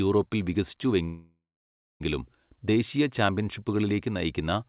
യൂറോപ്പിൽ വികസിച്ചുവെങ്കിലും, ദേശീയ ചാമ്പ്യൻഷിപ്പുകളിലേക്ക് നയിക്കുന്ന